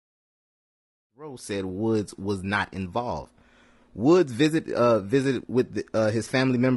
also on death row, said Woods was not involved. Woods visit uh, visited with the, uh, his family members